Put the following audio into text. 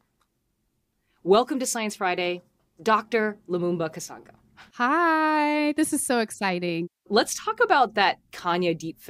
Welcome to Science Friday, Dr. Lumumba Kassongo. Hi, this is so exciting. Let's talk about that Kanye deepfake.